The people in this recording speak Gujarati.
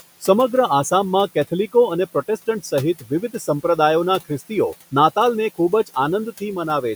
સમગ્ર આસામમાં કૅથલિકો અને પ્રોટેસ્ટંટ સહિત વિવિધ સંપ્રદાયોના ખ્રિસ્તીઓ નાતાલને ખૂબ જ આનંદથી મનાવે